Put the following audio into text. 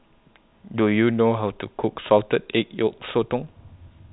Do YOU know How to Cook Salted Egg Yolk Sotong